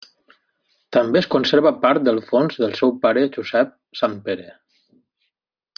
També es conserva part del fons del seu pare Josep Sant Pere.